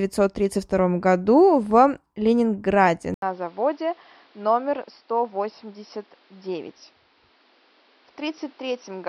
1932 году в Ленинграде на заводе номер 189. В 1933